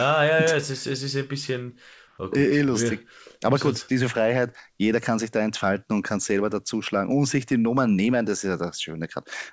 Ja, ja, ja, es ist, es ist ein bisschen, Okay. Oh eh, eh lustig. Aber gut, diese Freiheit, jeder kann sich da entfalten und kann selber dazuschlagen und sich die Nummern nehmen, das ist ja das Schöne gerade.